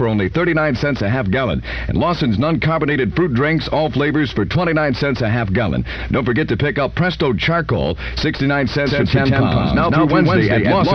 for only 39 cents a half gallon. And Lawson's non carbonated fruit drinks, all flavors, for 29 cents a half gallon. Don't forget to pick up Presto Charcoal, 69 cents for 10 pounds. Now through Wednesday at Lawson's,